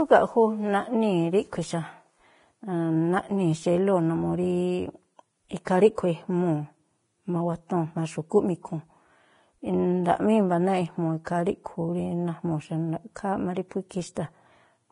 ga̱ꞌju naꞌnii̱ ríꞌkhui̱ xa, naꞌnii̱ xélóo̱ numuu rí ikhaa ríꞌkhui̱ ejmuu̱ mawatuu̱n jma̱a xu̱kúꞌ mi̱khuu̱n, nda̱ꞌ má i̱mba̱ náa̱ꞌ ejmuu̱, ikhaa ríꞌkhui̱ ú rí najmuu̱ xa. Ra̱ꞌkháá má rí phú ikhí xtáa̱,